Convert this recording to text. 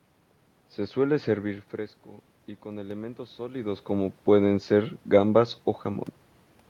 Se suele servir fresco y con elementos sólidos como pueden se gambas o jamón.